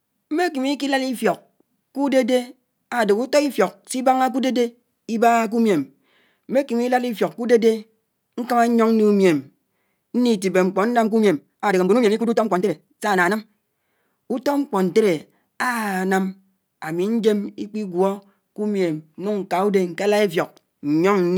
mmékímí íkílád ífíok kùdédé ádéhé ùtó ífíok síbáñá kùdédé íbáhá kùmìém, mmékímíílád ífiok kùdédé ñkámá ñyóñ ñní ùmiém ɲnítíbé mkpó ñnám kùmiém ádéhémbén ùmiém íkùdò ùtó mkpó ñtéré sá nánám, ùtó mkpó ñtéré ánám ámì ñjém íkpigwó kùmiém ñnùñ ñká ùdé ñkélád ífíok ñnyóñ ñni